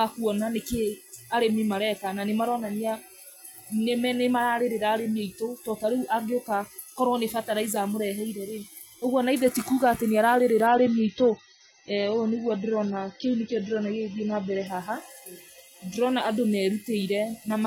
kuona nĩkĩĩ arĩmi mareka, na nĩmaronania, nĩme nĩmararĩrĩra arĩmi aitũ, to tarĩu angĩũka, korwo nĩ ferterlizer amũreheire rĩ, ũguo naithe ti kuga atĩ nĩararĩrĩra arĩmi aitũ, eeh ũguo nĩguo ndĩrona kĩu nĩkĩo ndĩrona kĩrathiĩ nambere haha, ndĩrona andũ merutĩire